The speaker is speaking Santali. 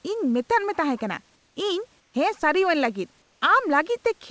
ᱤᱧ ᱢᱮᱛᱟᱫ ᱢᱮ ᱛᱟᱦᱮᱠᱟᱱᱟ ᱤᱧ ᱦᱮᱸ ᱥᱟᱹᱨᱤᱣᱟᱹᱧ ᱞᱟᱹᱜᱤᱫ ! ᱟᱢ ᱞᱟᱹᱜᱤᱫᱛᱮ